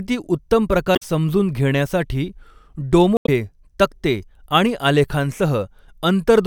उत्तम प्रकारे समजून घेण्यासाठी डोमो हे तक्ते आणि आलेखांसह अंतर्दृष्टी